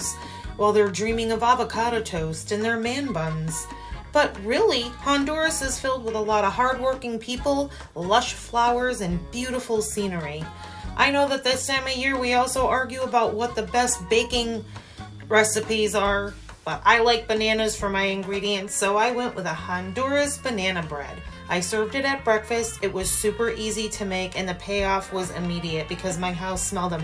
while they're dreaming of avocado toast and their man buns. But really, Honduras is filled with a lot of hardworking people, lush flowers, and beautiful scenery. I know that this time of year we also argue about what the best baking recipes are, but I like bananas for my ingredients, so I went with a Honduras banana bread. I served it at breakfast. It was super easy to make and the payoff was immediate because my house smelled